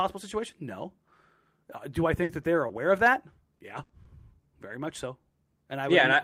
possible situation? No. Uh, do I think that they're aware of that? Yeah, very much so. And I would, yeah, and I,